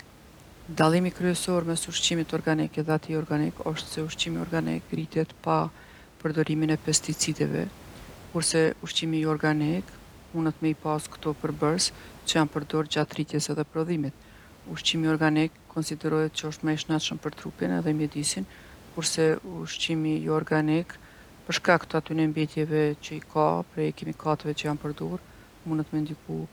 Dallimi kryesor mes ushqimit organik edhe atij joorganik osht se ushqimi organik rritet pa përdorimin e pesticideve, kurse ushqimi joorganik munet me i pasë kto përbërs që janë përdorë gjatë rritjes edhe prodhimit. Ushqimi organik konsiderohet që osht ma i shnetshëm për trupin edhe mjedisin, kurse ushqimi joorganik, për shkak të atyne mbjetjeve që i ka prej kimikateve që janë perdorë, munet me ndiku